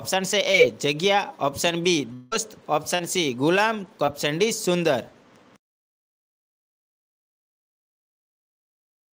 option છે એ જગ્યા option B દોસ્ત ઓપ્શન સી ગુલામ ઓપ્શન ડી સુંદર